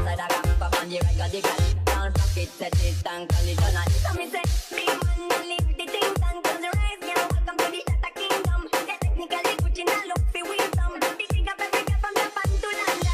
the right of the gun Down pocket, set it down, call it done So me say, big man, now leave the things and close your eyes Yeah, welcome to the Tata Kingdom Get technically Gucci, now look for wisdom Big thing up every girl from Japan to London